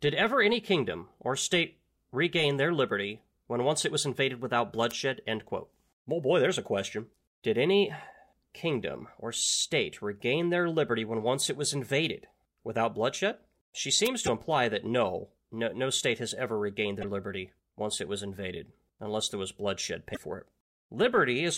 Did ever any kingdom or state regain their liberty when once it was invaded without bloodshed? End quote. Oh boy, there's a question. Did any kingdom or state regain their liberty when once it was invaded without bloodshed? She seems to imply that no, no, no state has ever regained their liberty once it was invaded, unless there was bloodshed paid for it. Liberty is